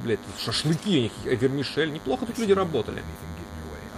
блядь, тут шашлыки э, вермишель, неплохо тут люди работали.